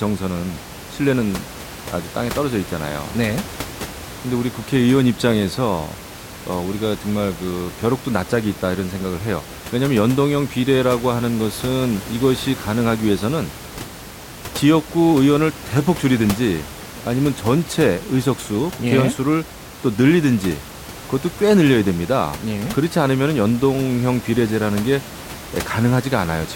정서는 신뢰는 아주 땅에 떨어져 있잖아요. 네. 근데 우리 국회의원 입장에서 어 우리가 정말 그 벼룩도 낯짝이 있다 이런 생각을 해요. 왜냐하면 연동형 비례라고 하는 것은 이것이 가능하기 위해서는 지역구 의원을 대폭 줄이든지 아니면 전체 의석수 국회의원 예. 수를 또 늘리든지 그것도 꽤 늘려야 됩니다. 예. 그렇지 않으면 연동형 비례제라는 게 가능하지가 않아요.